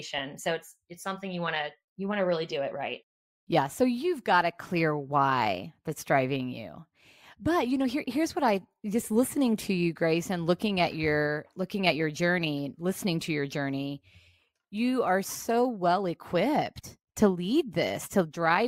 So it's it's something you want to you want to really do it right. Yeah, so you've got a clear why that's driving you. But you know, here, here's what I just listening to you Grace and looking at your looking at your journey, listening to your journey, you are so well equipped to lead this, to drive